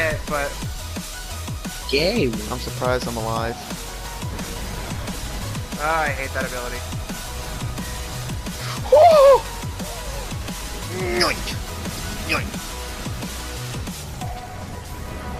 hit, but... Game. I'm surprised I'm alive. Oh, I hate that ability. Woo! Yoink! Yoink!